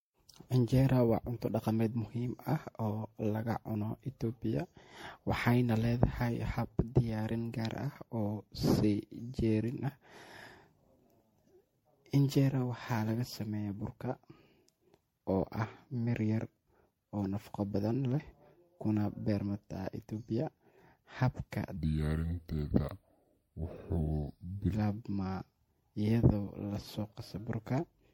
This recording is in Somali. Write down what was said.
Injera waa cunto dhaqameed muhiim ah oo laga cuno Itoobiya waxayna leedahay hab diyaarin gaar ah oo soo jireen ah. Injera waxaa laga sameeyaa burka teff, oo ah mir yar oo nafaqo badan leh kuna beermata Itoobiya. Habka diyaarinteeda wuxuu bilaabmaa iyadoo la qaso burka teff